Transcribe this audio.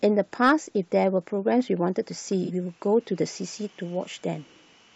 in the past if there were programmes we wanted to see we would go to the C C to watch them